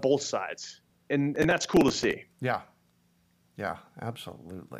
both sides. And, and that's cool to see. Yeah. Yeah, absolutely.